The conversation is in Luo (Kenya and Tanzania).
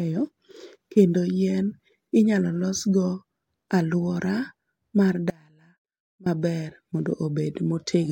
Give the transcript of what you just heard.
kendo yien inyalo losgo aluora mar maber mondo obed motegno.